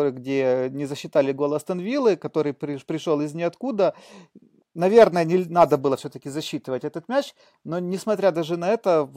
где не засчитали гол Астон Виллы, который при, пришел из ниоткуда. Наверное, не надо было все-таки засчитывать этот мяч, но несмотря даже на это,